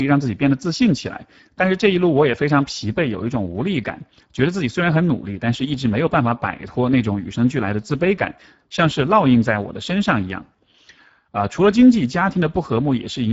让自己变得自信起来。但是这一路我也非常疲惫，有一种无力感，觉得自己虽然很努力，但是一直没有办法摆脱那种与生俱来的自卑感，像是烙印在我的身上一样。啊，除了经济，家庭的不和睦也是影